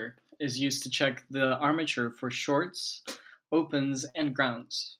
is used to check the armature for shorts, opens and grounds.